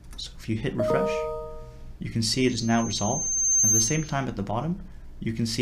So if you hit refresh, you can see it is now resolved. And at the same time at the bottom, you can see